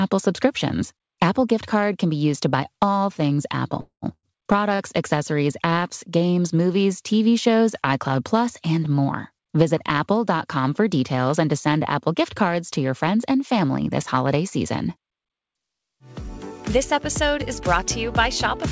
Apple subscriptions. Apple gift card can be used to buy all things Apple products, accessories, apps, games, movies, TV shows, iCloud Plus, and more. Visit apple.com for details and to send Apple gift cards to your friends and family this holiday season. This episode is brought to you by